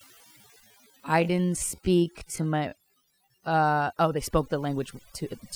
I didn't speak to my uh, oh, they spoke the language to,